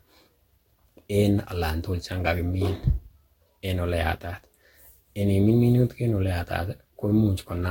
eng oln tugul chan kagimin en ole yatat. Inimin minutik eng ole yatat koimuch konam